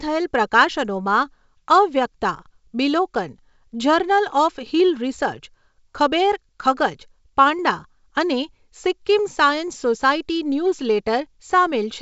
થયેલ પ્રકાશનોમાં 'અવ્યક્તા', 'બિલોકન', 'જર્નલ ઓફ હિલ રિસર્ચ', 'ખબેર ખગજ', 'પાંડા' અને 'સિક્કિમ સાયન્સ સોસાયટી ન્યૂઝલેટર' સામેલ